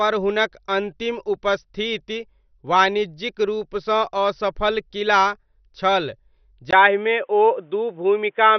हुनक अन्तिम उपस्थिति वाणिज्यिक रूपसँ असफल 'किला' छल जाहिमे ओ दू भूमिकामे